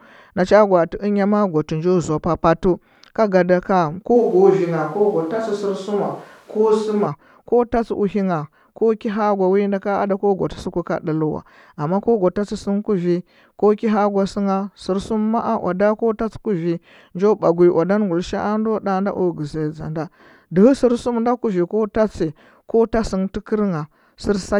na cha guraatɚ daya ma gwatɚ njo zoa papa tuɚ gaɗaka ko go vingha ko gwa ta tsi sursuma ko suma ko tatsi uhe ngha ko ki ha agwa wi nda ka ada ko gwatɚ suku ka ɗɚl wa ngama go tatsi sinɚ ku vi ko ki ha’a gwa shingha sursum ma’a owada ko tatsi ku vi njo bwa guyi owada nɚ guilisha. a ndo ndɚa nda o gɚsiya dȝanda dɚhɚ sur sum nda ku vi ko tatsi ko ta sinɚ ku kɚrngha sur